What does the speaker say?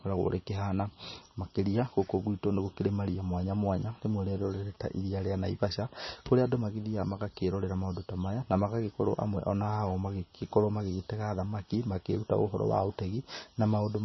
rĩgĩkoragwo rĩkĩhana, makĩria gũkũ gwitũ nĩ gũkĩrĩ maria mwanya mwanya, rĩmwe rĩarĩo rĩrĩ ta iria rĩa Naivasha, kũrĩa andũ magĩthiaga magakĩrorera maũndũ ta maya, na magakorwo amwe ao magagĩkorwo magĩgĩtega thamaki makĩruta ũhoro wa ũtegi na maũndũ